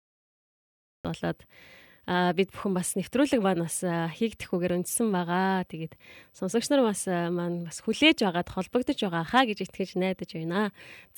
манаас болоод а бид бүхэн бас нэвтрүүлэг манаас хийгдэхүүгээр үндсэн байгаа. Тэгээд сонсогч нар бас маань бас хүлээж агаад холбогдож байгаа хаа гэж итгэж найдаж байна.